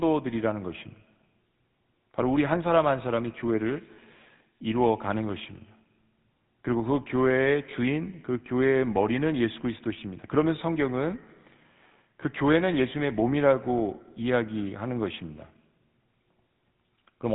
성도들이라는 것입니다. 바로 우리 한 사람 한 사람이 교회를 이루어 가는 것입니다. 그리고 그 교회의 주인, 그 교회의 머리는 예수 그리스도십니다. 그러면서 성경은 그 교회는 예수님의 몸이라고 이야기하는 것입니다. 그럼